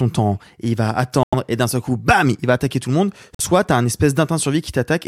son temps, il va attendre et d'un seul coup, bam, il va attaquer tout le monde. Soit t'as un espèce d'instinct survie qui t'attaque